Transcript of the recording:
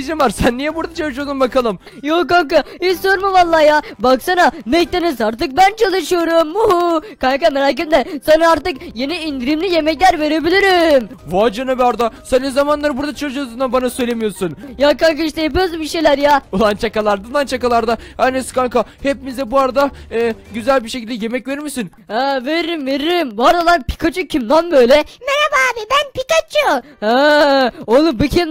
işin var? Sen niye burada çalışıyordun bakalım? Yok kanka hiç sorma vallahi ya. Baksana McDonald's artık ben çalışıyorum. Uhu. Kanka merak etme sana artık yeni indirimli yemekler verebilirim. Vay canına Arda sen ne zamanları burada arada çocuğundan bana söylemiyorsun. Ya kanka işte yapıyoruz bir şeyler ya. Ulan çakalardı lan çakalarda. Annesi kanka hepimize bu arada e, güzel bir şekilde yemek verir misin? Ha veririm veririm. Bu arada lan Pikachu kim lan böyle? Merhaba abi ben Pikachu. Ha oğlum bu kim